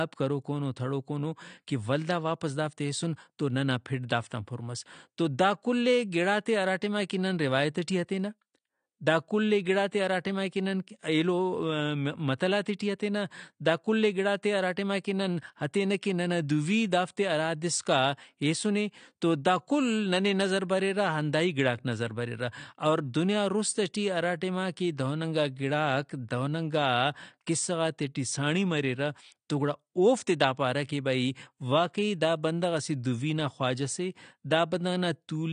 کروکونو تھڑوکونو کہ ولدا واپس دافتے ہیسُن تو ننا پھڈ دافتان پُر مس تو دا کلے گڑاتے ہراٹائما کہ نن روایت ٹی ہتینہ دا کل ئے گڑاتے ہراٹائما کہ نن ایلو متلاتے ٹی ہتینہ دا کل ئے گڑاتے ہرا ٹائما کہ نن ہتینہ کہ ننا دُوی دافتے ہرا حد اسکا ہیسُنے تو دا کل ننے نظر بریرہ ہنداہی گڑاک نظر بریرہ اور دنیا رُست ٹی ہرا ٹائما کہ دہننگا گڑاک دہننگا قصہ غاتے ٹی ساڑی مریرہ تو گڑا اوفتے دا پارہ کہ بھئی واقعی دا بندغ اسہ دوی نا خواجہ سے دا بندغ نا